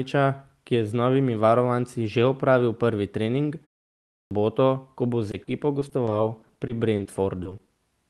ki je z novimi varovanci že opravil prvi trening, soboto, ko bo z ekipo gostoval pri Brentfordu.